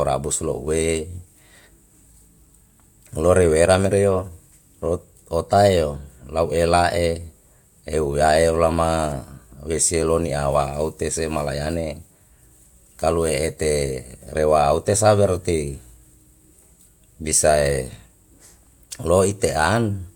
orabus lo'ue lore weram reo rot otae o lau ela e eu yae olama weselo nia wa aute se malayane kalu e ete rewa aute sa berati bisa e loite an